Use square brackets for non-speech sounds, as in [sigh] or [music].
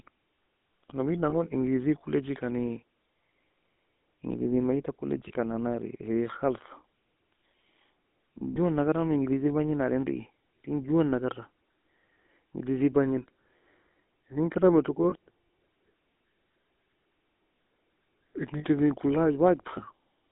Nobin edan goni english kuliche kani English bangid ta kulei kani nae na ery, ashri kalsa. In Joe wane agara english bagnina ademri Joe wane agara [noise] english bagniena enin karam edo gon [noise] english en kulad wajba